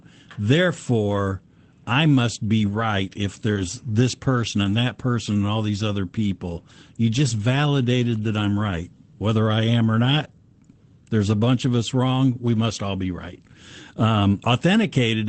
Therefore, I must be right if there's this person and that person and all these other people. You just validated that I'm right. Whether I am or not, there's a bunch of us wrong. We must all be right. Um, authenticated